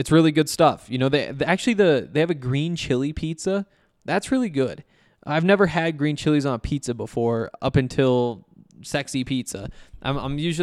It's really good stuff. You know, they, actually the they have a green chili pizza. That's really good. I've never had green chilies on a pizza before up until sexy pizza. I'm, I'm usually